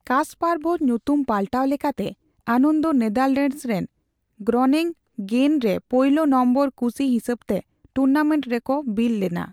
ᱠᱟᱥᱯᱟᱨᱵᱷᱮᱨ ᱧᱩᱛᱩᱢ ᱯᱟᱞᱴᱟᱣ ᱞᱮᱠᱟᱛᱮ, ᱟᱱᱚᱫᱚ ᱱᱮᱫᱟᱨᱞᱮᱸᱱᱰᱥ ᱨᱮᱱ ᱜᱨᱚᱱᱮᱝ ᱜᱮᱱ ᱨᱮ ᱯᱳᱭᱞᱳ ᱱᱚᱝ ᱠᱩᱥᱤ ᱦᱤᱥᱟᱹᱵᱛᱮ ᱴᱩᱨᱱᱟᱢᱮᱱᱴ ᱨᱮᱠᱚ ᱠᱚ ᱵᱤᱞᱚ ᱞᱮᱱᱟ ᱾